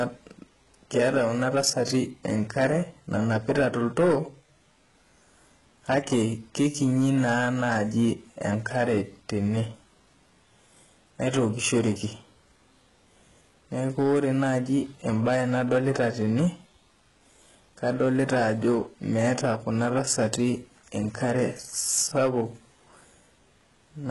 kuna tasati enkare nanapita toltoo kake kekinyi nai enkare tene naitukishoreki neaku ore nai embae nadolta tene kadolita ajo meeta kuna tasati enkare sapuk